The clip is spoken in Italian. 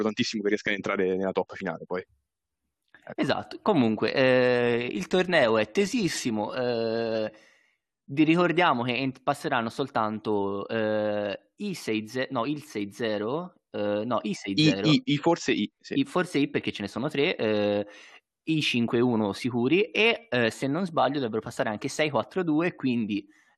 tantissimo che riesca ad entrare nella top finale poi. Ecco. Esatto, comunque eh, il torneo è tesissimo. Eh vi ricordiamo che ent- passeranno soltanto eh, i 6 no, il 6-0, eh, no, i 6-0. I, i, forse I, sì. I, forse I perché ce ne sono tre, eh, i 5-1 sicuri e eh, se non sbaglio dovrebbero passare anche 6-4-2, quindi